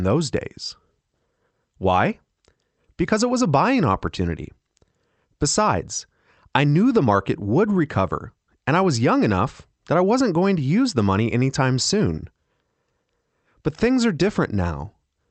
those days. Why? Because it was a buying opportunity. Besides, I knew the market would recover and I was young enough that I wasn't going to use the money anytime soon. But things are different now.